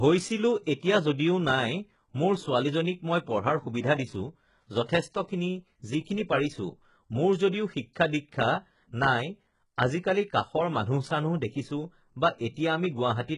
হৈছিলোঁ এতিয়া যদিও নাই, মোৰ ছোৱালীজনীক মই পঢ়াৰ সুবিধা দিছোঁ যথেষ্টখিনি যিখিনি পাৰিছোঁ মোৰ যদিও শিক্ষা দীক্ষা নাই আজিকালি কাষৰ মানুহ-চানুহ দেখিছোঁ বা এতিয়া আমি গুৱাহাটীত